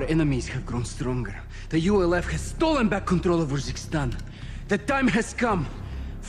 enemies have grown stronger. The ULF has stolen back control of Urzikstan. The time has come